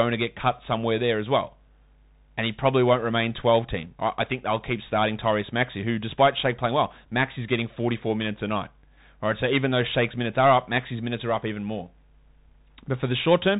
going to get cut somewhere there as well, and he probably won't remain 12 team. I, think they'll keep starting Tyrese Maxey, who despite Shake playing well, Maxey's getting 44 minutes a night. All right, so even though Shake's minutes are up, Maxey's minutes are up even more. But for the short term,